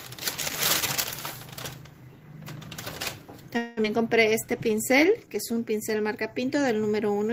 También compré este pincel, que es un pincel marca Pinto del número 1